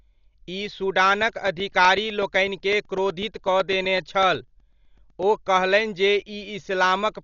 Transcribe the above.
ई सूडानक अधिकारीलोकनिकेँ क्रोधित कऽ देने छल, ओ कहलनि जे ई इस्लामक